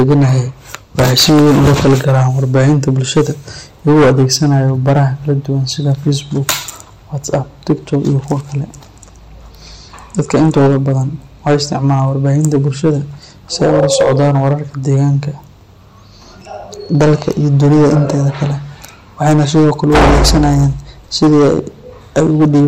deganahay waxay si weyn ula falgalaan warbaahinta bulshada iyagoo adeegsanaya baraha kala duwan sida Facebook, WhatsApp, TikTok iyo kuwa kale. Dadka intooda badan waxay isticmaalaan warbaahinta bulshada si ay ula socdaan wararka deegaanka, dalka iyo dunida inteeda kale, waxayna sidoo kale u adeegsanayaan sidii ay ugu dhiiban